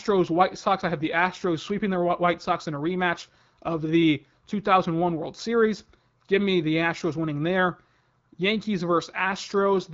Astros, White Sox. I have the Astros sweeping their White Sox in a rematch of the 2001 World Series. Give me the Astros winning there. Yankees versus Astros.